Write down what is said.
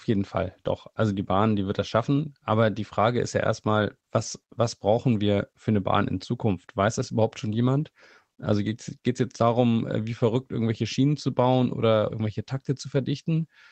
Auf jeden Fall. Doch. Also die Bahn, die wird das schaffen. Aber die Frage ist ja erstmal, was, was brauchen wir für eine Bahn in Zukunft? Weiß das überhaupt schon jemand? Also geht es jetzt darum, äh, wie verrückt irgendwelche Schienen zu bauen oder irgendwelche Takte zu verdichten?